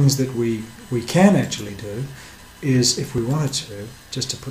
that we, we can actually do is, if we wanted to, just to put